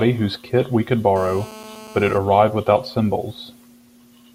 whose kit we could borrow, but it arrived without cymbals.